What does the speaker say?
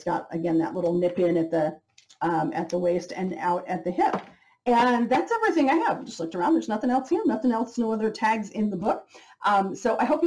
got, again, that little nip in at the, um, at the waist and out at the hip. And that's everything I have. Just looked around. There's nothing else here, nothing else, no other tags in the book. Um, so I hope you